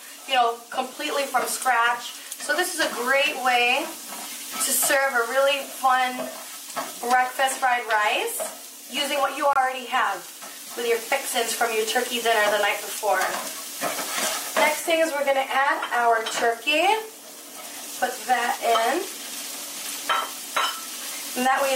you know, completely from scratch. So this is a great way to serve a really fun breakfast fried rice using what you already have with your fixins from your turkey dinner the night before. Next thing is we're going to add our turkey. Put that in. And that way